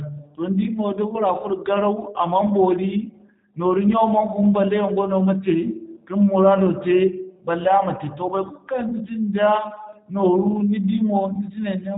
Ni di mo da bora furo garaw, a man boori nooru ɲyaŋo man fun balle yongo wano ma te kin muraado te, balle a ma te. Toh baikulu kaŋ ni sinda nooru, ni di mo ni si ne ni